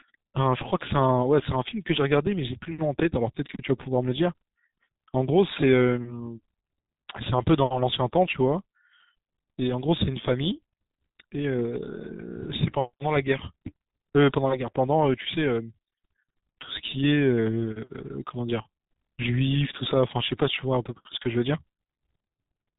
un- je crois que c'est un, ouais, c'est un film que j'ai regardé, mais j'ai plus le nom en tête. Alors peut-être que tu vas pouvoir me le dire. En gros, c'est euh, c'est un peu dans l'ancien temps, tu vois. Et en gros, c'est une famille et euh, c'est pendant la guerre. Euh, pendant la guerre, pendant, euh, tu sais, euh, tout ce qui est, euh, euh, comment dire, juif, tout ça. Enfin, je sais pas si tu vois à peu près ce que je veux dire.